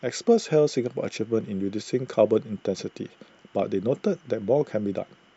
experts hailed Singapore's achievement in reducing carbon intensity but they noted that more can be done